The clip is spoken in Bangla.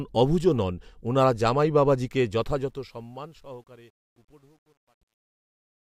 অবুঝও নন, উনারা জামাইবাবাজীকে যথাযথ সম্মান সহকারে, উপঢৌকন পাঠিয়ে শ্বশুরবাড়ী